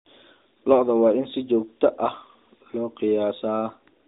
Lo'da waa in si joogto ah loo qiyaasaa.